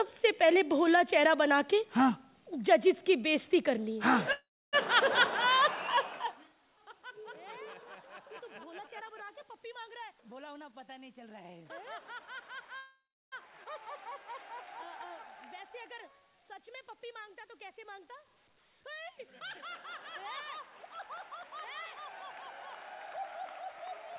सबसे पहले भोला चेहरा बना के हाँ जजिस की बेइज्जती करनी है हाँ। तो भोला चेहरा बना के पप्पी मांग रहा है भोला होना पता नहीं चल रहा है आ, आ, वैसे अगर सच में पप्पी मांगता तो कैसे मांगता ऐसे